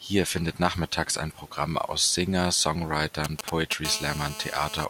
Hier findet nachmittags ein Programm aus Singer-Songwritern, Poetry-Slamern, Theater